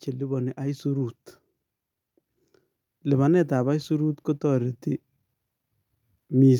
che lipani aisurut. Lipanetab aisurut kotoreti mising